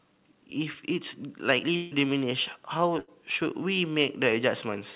if it's likely diminish how should we make the adjustments